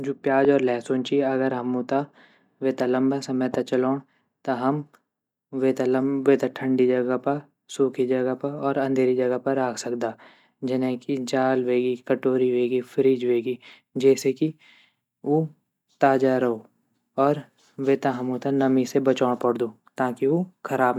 जू प्याज़ और लहसुन ची अगर हम ऊ त वेता लंबा समय त चलोण त हम वेता ठंडी जगह पा सूखी जगह पा और अंधेरी जगह पर राख़ सकदा जने की जाल वेगी कटोरी वेगी फ्रिज वेगी जे से की ऊ ताज़ा रो और वे त हमू त नमी से बचोण पड़दू ताकि ऊ ख़राब